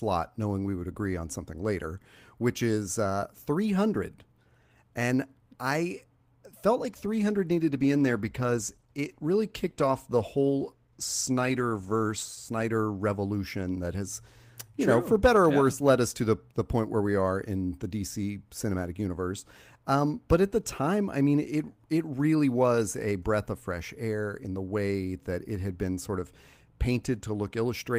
slot, knowing we would agree on something later, which is uh, 300. And I felt like 300 needed to be in there because it really kicked off the whole Snyder verse, Snyder revolution that has, you True. know, for better or yeah. worse, led us to the, the point where we are in the DC cinematic universe. Um, but at the time, I mean, it it really was a breath of fresh air in the way that it had been sort of painted to look illustrated,